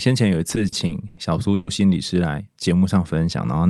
先前有一次请小苏心理师来节目上分享，然后